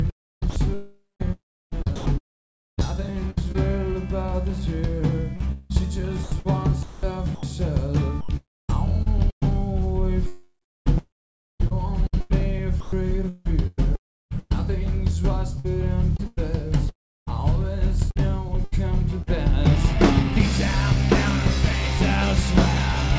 Swims soup against the melt Nothing's real about this year. She just wants to love herself I wanna move away from here